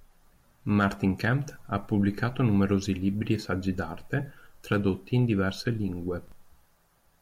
Martin Kemp ha pubblicato numerosi libri e saggi d'arte, tradotti in diverse lingue.